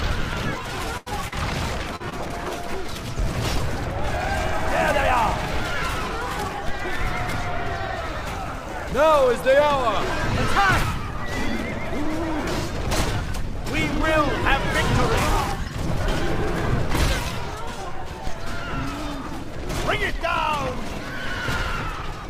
There they are! Now is the hour!